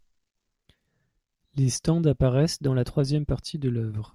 Les Stands apparaissent dans la troisième partie de l'œuvre.